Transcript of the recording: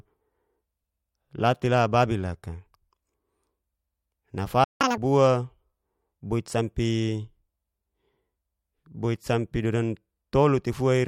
la te la ababi laka nfra nabu boit sampe dodan tulu tefua